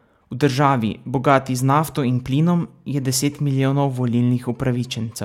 V državi, bogati z nafto in plinom, je deset milijonov volilnih upravičencev.